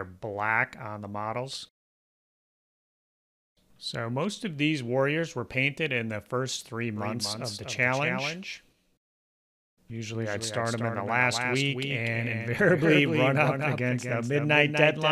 black on the models. So most of these warriors were painted in the first three months of the challenge. Usually I'd start them in the last week and invariably run up against the midnight deadline,